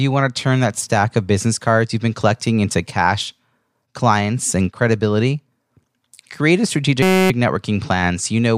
you want to turn that stack of business cards you've been collecting into cash, clients, and credibility? Create a strategic networking plan so you know